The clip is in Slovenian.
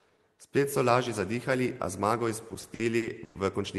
Spet so lažje zadihali, a zmago izpustili v končnici.